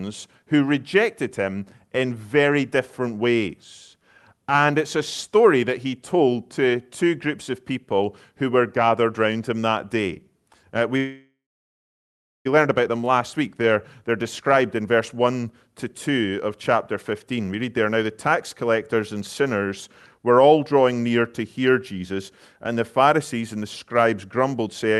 who rejected him in very different ways. And it's a story that he told to two groups of people who were gathered round him that day. Uh, we learned about them last week. They're, they're described in verse 1 to 2 of chapter 15. We read there Now the tax collectors and sinners were all drawing near to hear Jesus, and the Pharisees and the scribes grumbled, saying,